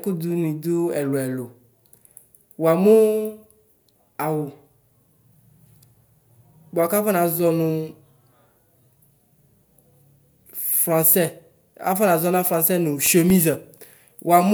ɛkʋdʋ nɩdʋ ɛlʋ ɛlʋ wamʋ awʋ bʋkafɔ naʒɔ nʋ fransɛ afɔ naʒɔ na fransɛ nʋ shemiʒ wa